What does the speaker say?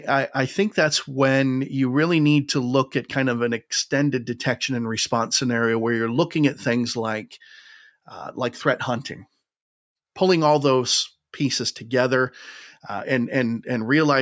I i think that's when you really need to look at kind of an extended detection and response scenario where you're looking at things like uh, like threat hunting pulling all those pieces together uh, and and and realizing